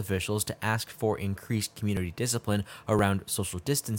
officials to ask for increased community discipline around social distancing